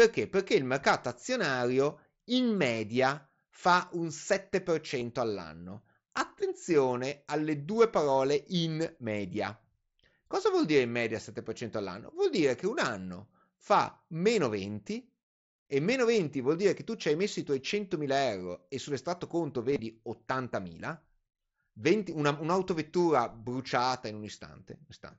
Perché? Perché il mercato azionario in media fa un 7% all'anno. Attenzione alle due parole in media. Cosa vuol dire in media 7% all'anno? Vuol dire che un anno fa meno 20 e meno 20 vuol dire che tu ci hai messo i tuoi 100.000 euro e sull'estratto conto vedi 80.000, 20, una, un'autovettura bruciata in un istante, un istante,